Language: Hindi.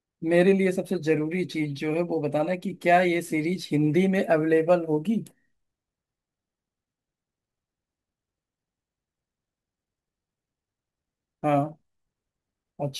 मेरे लिए सबसे जरूरी चीज जो है वो बताना कि क्या ये सीरीज हिंदी में अवेलेबल होगी हाँ अच्छा